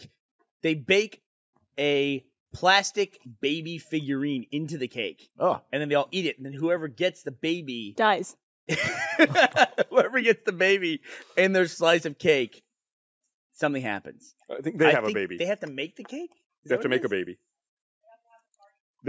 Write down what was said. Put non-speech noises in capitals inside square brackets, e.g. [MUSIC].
They bake a plastic baby figurine into the cake, Oh, and then they all eat it. And then whoever gets the baby, Dies. [LAUGHS] whoever gets the baby in their slice of cake, something happens. I think they I have a baby. They have, to make the cake. Is have to make a baby.